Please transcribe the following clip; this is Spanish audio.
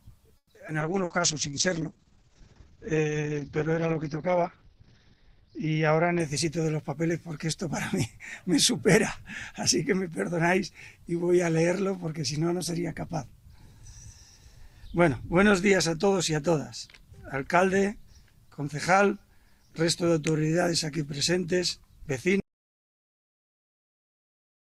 en algunos casos sin serlo, eh, pero era lo que tocaba. Y ahora necesito de los papeles porque esto para mí me supera. Así que me perdonáis y voy a leerlo porque si no, no sería capaz. Bueno, buenos días a todos y a todas. Alcalde, concejal, resto de autoridades aquí presentes, vecinos